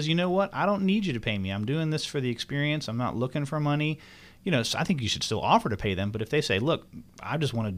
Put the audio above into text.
you know what, I don't need you to pay me. I'm doing this for the experience. I'm not looking for money. You know, so I think you should still offer to pay them. But if they say, look, I just want to